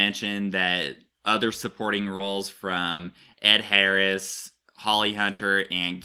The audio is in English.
mention that other supporting roles from Ed Harris, Holly Hunter, and